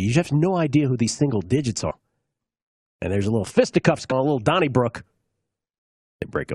You have no idea who these single digits are And there's a little fisticuffs on, a little Donnybrook. They break them